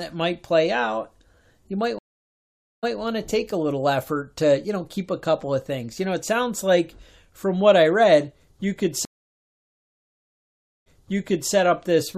that might play out, you might want to take a little effort to, you know, keep a couple of things. You know, it sounds like from what I read, you could set up this